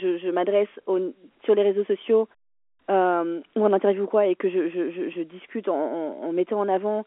je, m'adresse sur les réseaux sociaux euh, ou en interview ou quoi et que je, discute en, mettant en avant